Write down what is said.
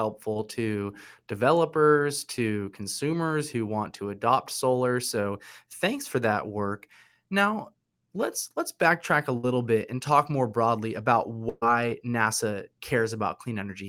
helpful to developers, to consumers who want to adopt solar. So, thanks for that work. Now, let's let's backtrack a little bit and talk more broadly about why NASA cares about clean energy.